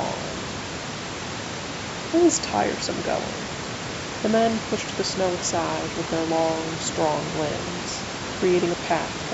on. It was tiresome going. The men pushed the snow aside with their long, strong limbs, creating a path for